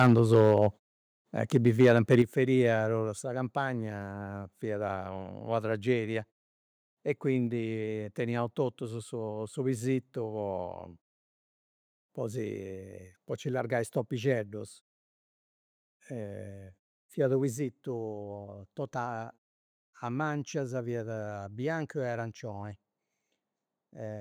inzandus chi biviat in periferia, or'oru a sa campagna fiat una tragedia e quindi teniaus totus su pisittu po po si po nci allargai is topixeddus fiat unu pisittu totu a a mancias biancas e arancioni